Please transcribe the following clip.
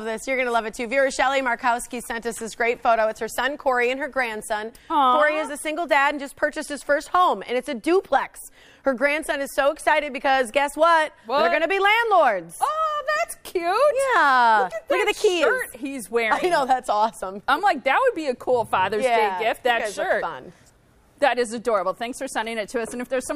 this. You're going to love it too. Vera Shelley Markowski sent us this great photo. It's her son, Corey, and her grandson. Aww. Corey is a single dad and just purchased his first home, and it's a duplex. Her grandson is so excited because guess what? what? They're going to be landlords. Oh, that's cute. Yeah. Look at, Look at the keys. shirt he's wearing. I know, that's awesome. I'm like, that would be a cool Father's yeah, Day gift, that shirt. fun. That is adorable. Thanks for sending it to us. And if there's someone